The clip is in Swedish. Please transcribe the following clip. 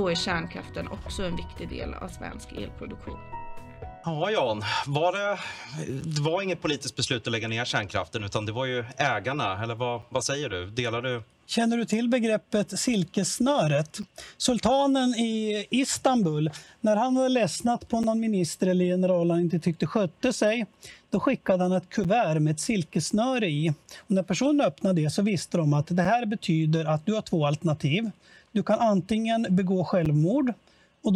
då är kärnkraften också en viktig del av svensk elproduktion. Ja, Jan. Var det, det, var inget politiskt beslut att lägga ner kärnkraften utan det var ju ägarna. Eller vad, vad säger du? Delar du Känner du till begreppet silkessnöret? Sultanen i Istanbul, när han hade ledsnat på någon minister eller general han inte tyckte skötte sig, då skickade han ett kuvert med ett silkessnöre i. Och när personen öppnade det så visste de att det här betyder att du har två alternativ. Du kan antingen begå självmord och